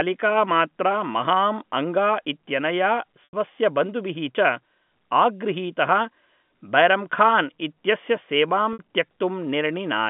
पालिकामात्रा महाम् अङ्गा इत्यनया स्वस्य बन्धुभिः च आगृहीतः बैरम् खान् इत्यस्य सेवां त्यक्तुं निर्णिनाय